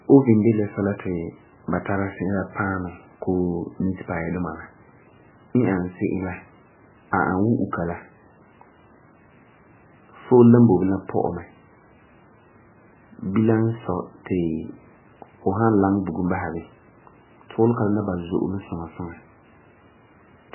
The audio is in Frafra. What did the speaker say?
Oven de la sɛla ti ba tara si'ira paanu koo meat pie duma la. N ani se'em la, a ani wuu uka la. Fole la boi bini la poe mɛ. Bilam n sɔi ti fu san laŋɛ bugum basɛ bini tuulega in ba zo'e suŋa suŋa